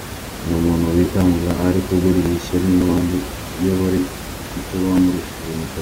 Ni umuntu witanga ariko ugiririra ishyari abandi iyo hari icyo bamurushije mu